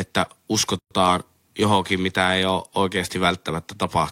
että uskotaan – johonkin, mitä ei ole oikeasti välttämättä tapahtunut.